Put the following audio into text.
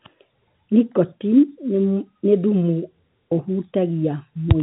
Nicotine nĩ thumu ũhutagia